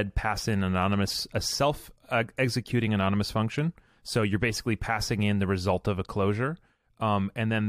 pass in anonymous a self uh, executing anonymous function. So you're basically passing in the result of a closure, um, and then